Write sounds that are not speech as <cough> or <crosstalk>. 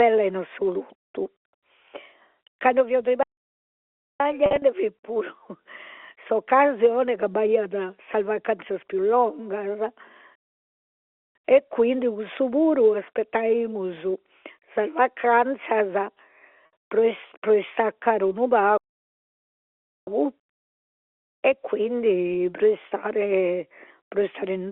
bella in assolutu, cando fio tribagliende fit <laughs> puru s'occasione ca b'aiat sas vacanzias pius longas e quindi cussu puru aspettaimus sas vacanzias pro <hesitation> pro istaccare unu pagu e quindi pro istare pro istare in